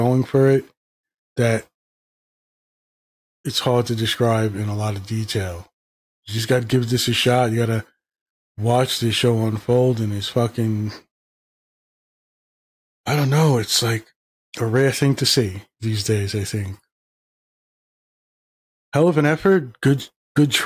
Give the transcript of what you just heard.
going for it that it's hard to describe in a lot of detail. You just got to give this a shot. You got to watch this show unfold, and it's fucking. I don't know. It's like a rare thing to see these days, I think. Hell of an effort. Good good